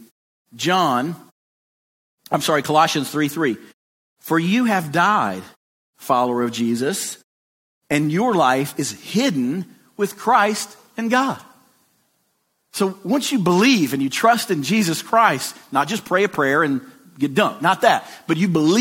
John, I'm sorry, Colossians 3 3. For you have died, follower of Jesus, and your life is hidden with Christ and God. So once you believe and you trust in Jesus Christ, not just pray a prayer and get dumped, not that, but you